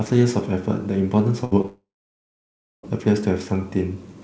after years of effort the importance of workplace appears to have sunked in